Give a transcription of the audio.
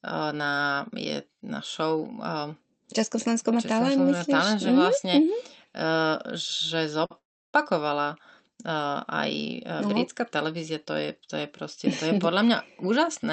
eh, na, je, na show eh, Československo má talent, myslíš? Talent, že mhm, vlastne mm-hmm. že zopakovala aj no. britská televízia, to je, to je proste, to je podľa mňa úžasné,